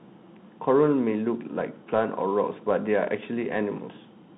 corals may look like plants or rocks but they are actually animals